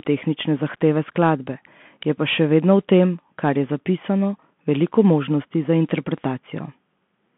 tehnične zahteve skladbe, je pa še vedno v tem, kar je zapisano, veliko možnosti za interpretacijo.